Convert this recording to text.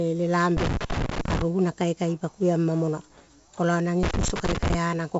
eh lelambe, karovi na kaikai ipa ko amma pono kolo nange pingo kaikai anang ko